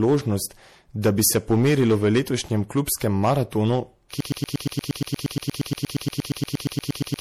priložnost, da bi se pomerilo v letošnjem Klubskem maratonu, ki